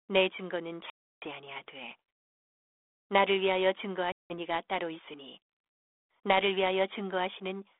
내 증거는 참되지 아니하되 나를 위하여 증거하시는 이가 따로 있으니 나를 위하여 증거하시는